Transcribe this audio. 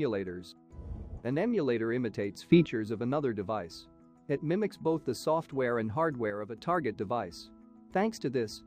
simulators. An emulator imitates features of another device. It mimics both the software and hardware of a target device. Thanks to this,